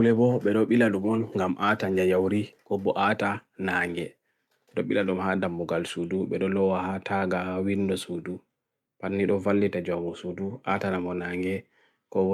lebo bero bero bila dumon gam aata njayaori ko bo aata nnange. Bero bila dumhaadam mokal sudu bero loa aata gaawinu sudu. Pan nido valite jamu sudu aata nnamon nnange ko bo